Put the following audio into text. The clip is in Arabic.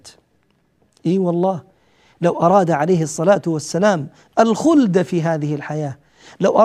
اي والله لو اراد عليه الصلاه والسلام الخلد في هذه الحياه لو